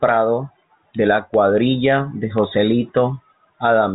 Prado de la cuadrilla de Joselito Adame.